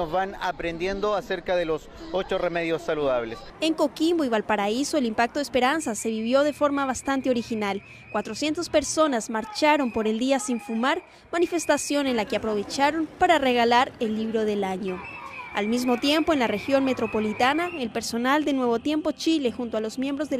van aprendiendo acerca de los ocho remedios saludables. En Coquimbo y Valparaíso el impacto de Esperanza se vivió de forma bastante original. 400 personas marcharon por el Día Sin Fumar, manifestación en la que aprovecharon para regalar el libro del año. Al mismo tiempo, en la región metropolitana, el personal de Nuevo Tiempo Chile junto a los miembros de